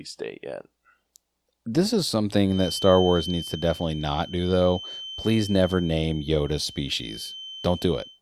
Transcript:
date yet. This is something that Star Wars needs to definitely not do, though. Please never name Yoda species. Don't do it.